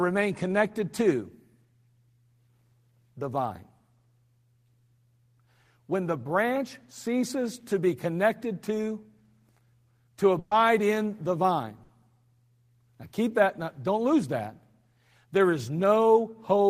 remain connected to the vine. When the branch ceases to be connected to, to abide in the vine. Now keep that, now, don't lose that. There is no hope